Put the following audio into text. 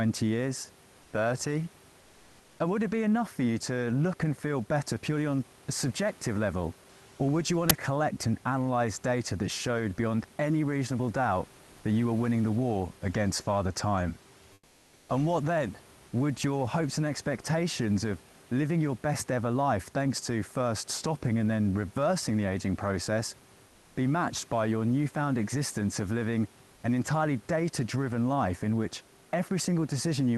20 years, 30? And would it be enough for you to look and feel better purely on a subjective level? Or would you want to collect and analyze data that showed beyond any reasonable doubt that you were winning the war against Father Time? And what then? Would your hopes and expectations of living your best ever life, thanks to first stopping and then reversing the aging process, be matched by your newfound existence of living an entirely data driven life in which every single decision you